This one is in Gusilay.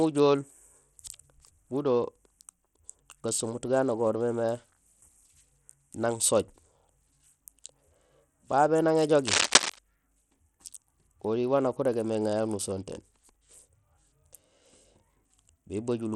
ujool budo gasomut ganogoor mémé nang sooj; babé nang éjogi, oli wa nak régéén mé éŋayo nusontéén: bébajul